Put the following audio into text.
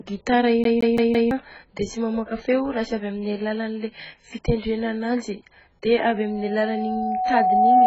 Kitara io an dia tsy mamoaka feo io raha tsy avy amin'ny alalan'ny le fitendrena ananjy dia avy amin'ny alalan'ny tadiny igny.